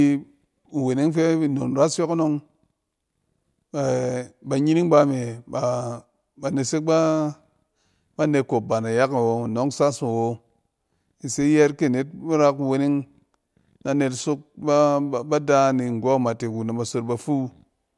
nweneng fɛ nnon ras yↄkↄng baniyining ba me b aba nesek ba nekop ba me nayak awo, anↄng sas awo. Ise yɛɛt kɛ net ra kuweneng, na net sok ba-ba da ni nggↄ matek wu nɛ ba sot ba fuu.